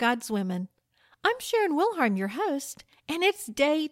God's Women. I'm Sharon Wilharm, your host, and it's day